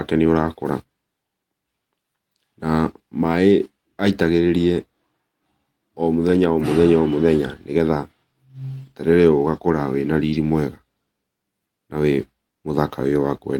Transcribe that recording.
wake nĩũrakũra, na maĩ aitagĩrĩrie o mũthenya o mũthenya o mũthenya nĩgetha terere ũyũ ũgakũra wĩna riri mwega na wĩ mũthaka wĩ wa